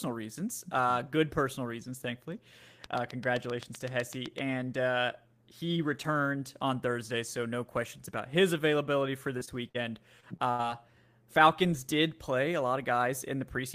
reasons, uh, good personal reasons, thankfully. Uh, congratulations to Hesse, and uh, he returned on Thursday, so no questions about his availability for this weekend. Uh, Falcons did play a lot of guys in the